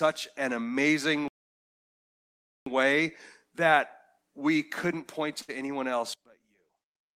such an amazing way that we couldn't point to anyone else but you. Let it not be